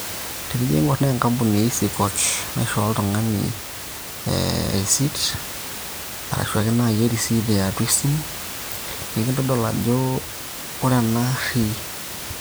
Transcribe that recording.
Tenijo aing'or naa enkampuni e Easycoach naishoo oltung'ani e risit, arashu ake nai erisit eatua esimu, nikindodol ajo ore ena arri,